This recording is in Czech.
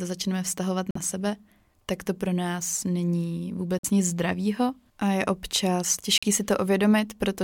to začneme vztahovat na sebe, tak to pro nás není vůbec nic zdravýho a je občas těžký si to uvědomit, protože